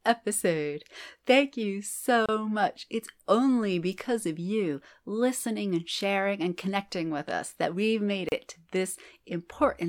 episode. Thank you so much. It's only because of you listening and sharing and connecting with us that we've made it to this important